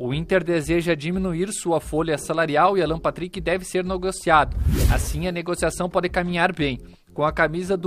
O Inter deseja diminuir sua folha salarial e Alan Patrick deve ser negociado. Assim, a negociação pode caminhar bem. Com a camisa do